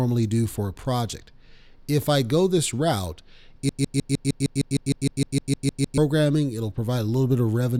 normally do for a project. If I go this route, It'll programming. It'll provide a little bit of revenue